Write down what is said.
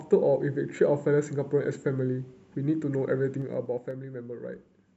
after all if we treat our fellow Singaporean as family we need to know everything about our family member right